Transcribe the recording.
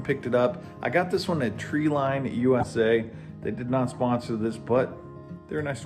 picked it up. I got this one at Treeline USA. They did not sponsor this, but they're nice to